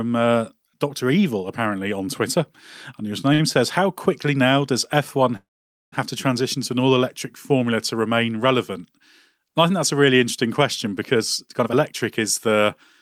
uh, Dr. Evil, apparently, on Twitter. And his name says, How quickly now does F1 have to transition to an all electric formula to remain relevant? And I think that's a really interesting question because kind of electric is the